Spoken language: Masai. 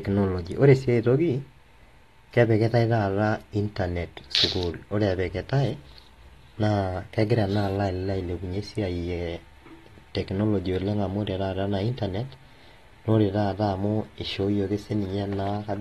technology ore sii ae toki kepikitae taata internet sukul ore epikitae naa kegira naa alo ailepunyie esiai e technology oleng amu ore taata ena [csinternet nore taata amu ishoyioki sininye naa kajo